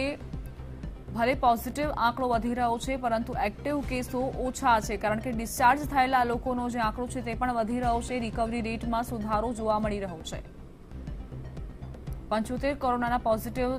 ભલે પોઝિટિવ આંકડો વધી રહ્યો છે પરંતુ એક્ટિવ કેસો ઓછા છે કારણ કે ડિસ્ચાર્જ થયેલા લોકોનો જે આંકડો છે તે પણ વધી રહ્યો છે રિકવરી રેટમાં સુધારો જોવા મળી રહ્યો છે પંચોતેર કોરોનાના પોઝિટિવ